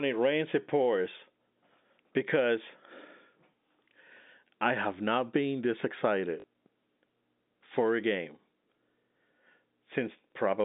it rains, it pours, because I have not been this excited for a game since